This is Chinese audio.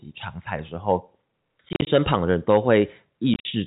及长才的时候，其实身旁的人都会。意识